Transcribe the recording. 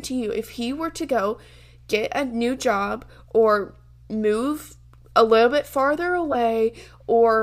you if he were to go get a new job or move a little bit farther away or